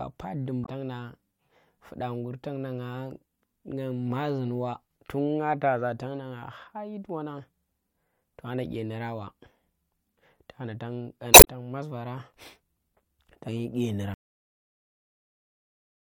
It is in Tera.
paa dumbur tang na fuɗa ngur tagna ngan ma zin wa tunga tazang tagna nga kha yit wanang tokana ƙyenirang wa tana tang ƙan tan mas vara tan yi ƙyenirang